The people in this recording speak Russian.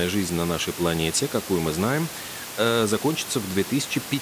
жизнь на нашей планете, какую мы знаем, э, закончится в